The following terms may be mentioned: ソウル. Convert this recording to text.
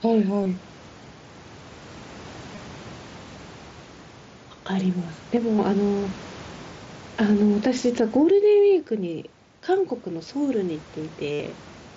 はいはい。わかります。でも、あの、あの、私実はゴールデンウィークに韓国のソウルに行っていて、